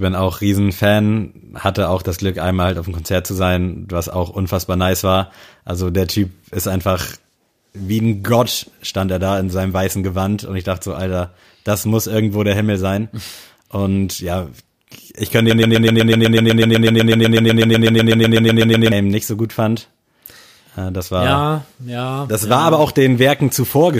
bin auch Riesenfan, hatte auch das Glück, einmal halt auf dem Konzert zu sein, was auch unfassbar nice war. Also der Typ ist einfach wie ein Gott, stand er da in seinem weißen Gewand und ich dachte so, Alter, das muss irgendwo der Himmel sein. Und ja, ich könnte Dame nicht so gut fand. Äh, das war, ja, ja, das ja. war aber auch den Werken zuvor